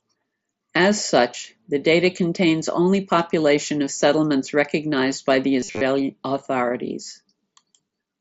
As such, the data contains only population of settlements recognized by the Israeli authorities.